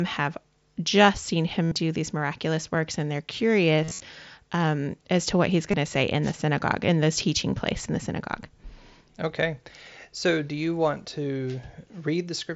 have just seen him do these miraculous works and they're curious um, as to what he's going to say in the synagogue, in this teaching place in the synagogue. Okay. So do you want to read the scripture